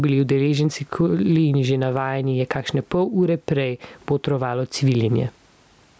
bili udeleženci kolin že navajeni, je kakšne pol ure prej botrovalo cviljenje.